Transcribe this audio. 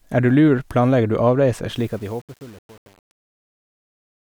Er du lur, planlegger du avreise slik at de håpefulle får seg en høneblund.